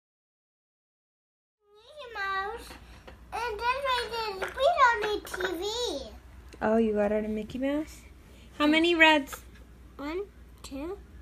uh, I was Minnie Mouse, and then I did Pete on the TV. Oh, you got it on Mickey Mouse? How many reds? One, two,